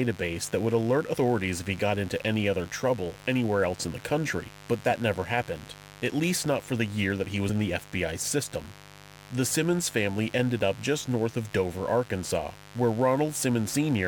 database that would alert authorities if he got into any other trouble anywhere else in the country, but that never happened, at least not for the year that he was in the FBI system. The Simmons family ended up just north of Dover, Arkansas, where Ronald Simmons Sr.